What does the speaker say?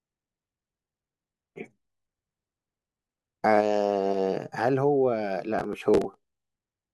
آه هل هو لا مش هو